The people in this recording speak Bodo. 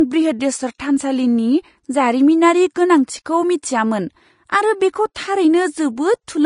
बृहदेश्वर थानसालिनि जारिमिनारि गोनांथिखौ मिथियामोन आरो बेखौ थारैनो जोबोद